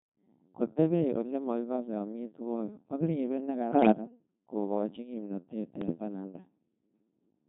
Kotepei ole makikas amitwogik ak riper ne kararan kokikochi kimnatet eng bananda